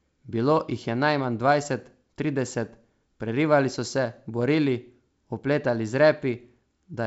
Bilo jih je najmanj dvajset, trideset, prerivali so se, borili, opletali z repi, da